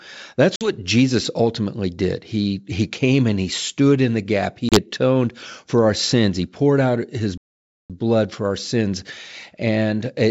That's what Jesus ultimately did. He, he came and he stood in the gap. He atoned for our sins. He poured out his blood for our sins. And it